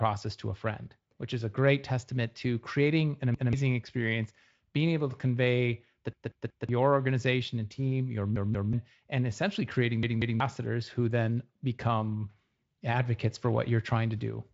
process to a friend, which is a great testament to creating an amazing experience, being able to convey the talents of your organization and team, your mission, and essentially creating these ambassadors who then become advocates for what you're trying to do.